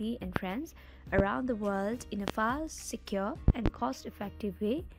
and friends around the world in a fast, secure, and cost effective way